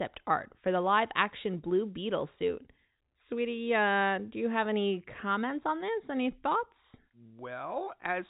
art for the live action Blue Beetle suit. Sweetie, uh, do you have any comments on this? Any thoughts? Well, as